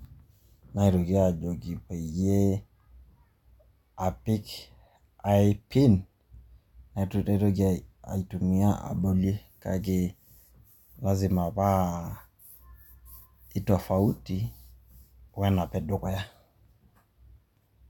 naitoki aajoki peyie apik ae personal identification number naitoki aitumiya abolie kake lasima paa eitofauto wenapa edukuya.